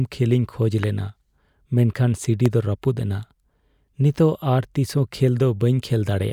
ᱠᱷᱮᱞᱤᱧ ᱠᱷᱚᱡ ᱞᱮᱱᱟ ᱢᱮᱱᱠᱷᱟᱱ ᱥᱤᱰᱤ ᱫᱚ ᱨᱟᱹᱯᱩᱫ ᱮᱱᱟ ᱾ ᱱᱤᱛᱚᱜ ᱟᱨ ᱛᱤᱥᱦᱚᱸ ᱠᱷᱮᱞ ᱫᱚ ᱵᱟᱹᱧ ᱠᱷᱮᱞ ᱫᱟᱲᱮᱭᱟᱜᱼᱟ